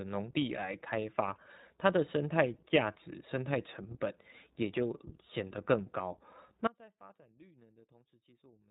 农地来开发，它的生态价值、生态成本也就显得更高。那